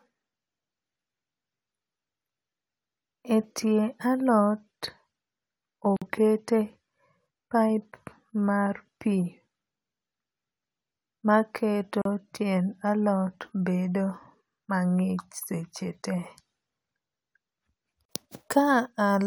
Etie alot okete pipe mar pi maketo tiend alot bedo mang'ich seche te. Ka